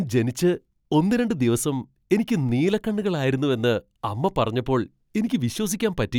ജനിച്ച് ഒന്നുരണ്ട് ദിവസം എനിക്ക് നീലക്കണ്ണുകളായിരുന്നുവെന്ന് അമ്മ പറഞ്ഞപ്പോൾ എനിക്ക് വിശ്വസിക്കാൻ പറ്റിയില്ല.